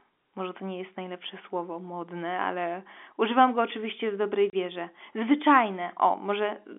może to nie jest najlepsze słowo modne, ale używam go oczywiście w dobrej wierze. Zwyczajne, o, może